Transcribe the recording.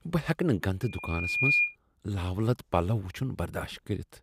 بہٕ ہیٚکہٕ نہٕ گندٕ دکانس منز لاوٕ لد پلو ؤچھن برداشت کٔرِتھ۔